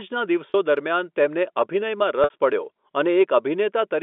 દિવસો દરમિયાન તેમને અભિનયમાં રસ પડ્યો અને એક અભિનેતા